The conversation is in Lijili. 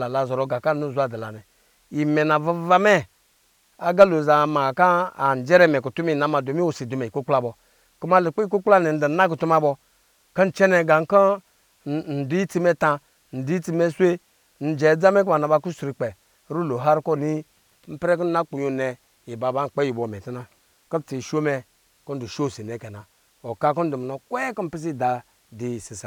lazɔ rɔ nga kɔ anɔ zwa dula nɛ. imɛ navavuva mɛ aga lo aza ma kɔ anjɛrɛ mɛ kutuma ina muna domi osi adumɛ ikukpla bɔ lukpɛ ikwapla nɛ ndɔ na kutuma bɔ kɔ ncɛnɛ gan kɔ ndɔ itsi mɛ ta ndɔ itsi mɛ swe njɛ adza mɛ kɔ ba na ba kusrukpɛ rulo ha. kɔ ɔni ipɛrɛ kɔ nna kpunyo nɛ iba ba kpɛ yuwɔ imɛ tuna kutsa isho mɛ kɔ ndɔ sho osi nɛ kɛ na. Nga kɔ ndɔ munɔ kɔ npisɛ ida kwɛɛ dɔyi lukpɛ isisa